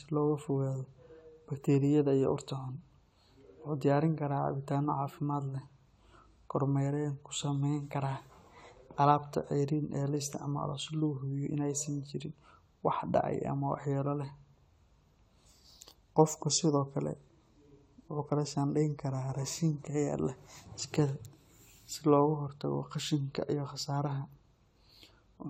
si looga fogaado bakteeriyada iyo urta xun. Wuxuu diyaarin karaa cabbitaanno caafimaad leh, kormeerna ku samayn karaa alaabta ceeriin ee la isticmaalayo, si loo hubiyo in aysan jirin wax dhacay ama waxyeello leh. Qofku sidoo kale wuxuu kala shaandhayn karaa raashinka yaala jikada si looga hortago qashinka iyo khasaaraha,